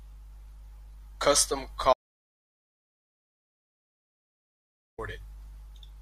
Custom column supported.